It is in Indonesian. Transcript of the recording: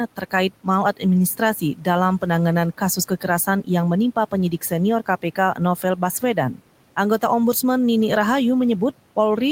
terkait maladministrasi dalam penanganan kasus kekerasan yang menimpa penyidik senior KPK Novel Baswedan. Anggota Ombudsman Nini Rahayu menyebut Polri